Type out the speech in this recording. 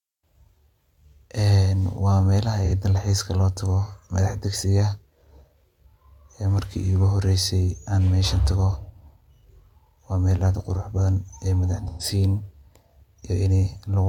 Waa melaha dal xiiska loo tago, madah degsiga. Markii iiguhoreysay aan mesha tago. Waa meel aad uquruxbadan, madah degsiin iyo in lugu